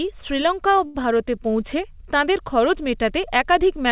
শ্রীলঙ্কা ও ভারতে পৌঁছে তাঁদের খরচ মেটাতে একাধিক